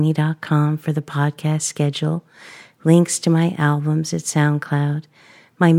katiefeeney.com for the podcast schedule, links to my albums at SoundCloud, my